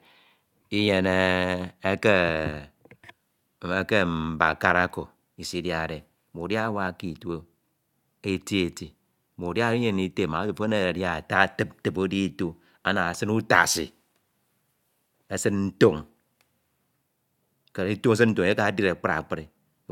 Inyene eke, eke mnakara oko isidiade, udia awak k’itu eti eti mme udia oro unyem nditem e mak ofo edehede adia, ata tip- tip udia Itu ana ofo esin utasi, esin ntoñ keri Itudo eka edire akpri akpri,